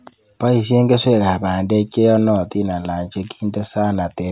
Boisien keswekab bandek cheyenotin ala kochekinde sana